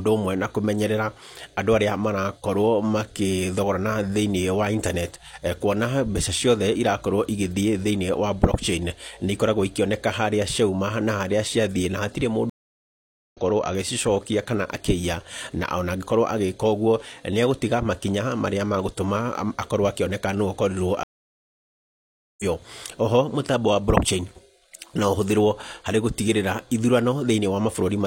ũndũ ũmwe na kũmenyerera andũ arĩa marakorwo magĩthogorana thĩiniĩ wa internet. Kuona mbeca ciothe irakorwo igĩthiĩ thĩiniĩ wa Block Chain nĩ ikoragwo ikĩoneka harĩa cioima na harĩa ciathiĩ. Na hatirĩ mũndũ gũkorwo agĩcicokia kana akĩiya. Na ona angĩkorwo agĩka ũguo nĩ egũtiga makinya marĩa magũtũma akorwo akĩoneka nũũ ũkorirwo ũcio. O ho mũtambo wa Block Chain no ũhũthĩrwo gũtigĩrĩra ithurano thĩiniĩ wa mabũrũri